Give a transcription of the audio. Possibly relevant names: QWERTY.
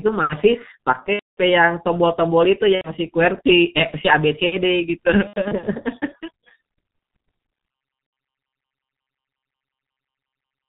itu masih pakai yang tombol-tombol itu yang masih QWERTY eh masih ABCD gitu